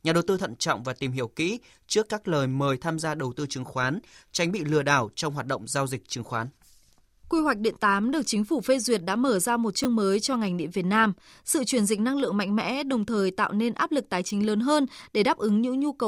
nhà đầu tư thận trọng và tìm hiểu kỹ trước các lời mời tham gia đầu tư chứng khoán, tránh bị lừa đảo trong hoạt động giao dịch chứng khoán. Quy hoạch điện 8 được chính phủ phê duyệt đã mở ra một chương mới cho ngành điện Việt Nam. Sự chuyển dịch năng lượng mạnh mẽ đồng thời tạo nên áp lực tài chính lớn hơn để đáp ứng những nhu cầu